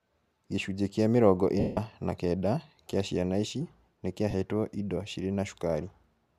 Gĩcunjĩ kĩa mĩrongo na kenda kĩa ciana ici nĩkĩahetwo indo cirĩ na cũkari